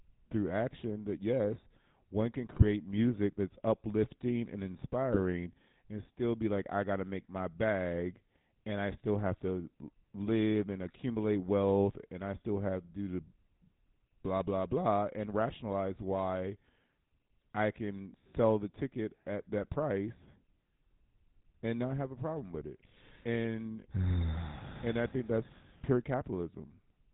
through action that yes, one can create music that's uplifting and inspiring and still be like, I got to make my bag and I still have to live and accumulate wealth and I still have due to blah, blah, blah, and rationalize why I can sell the ticket at that price and not have a problem with it. And and I think that's pure capitalism.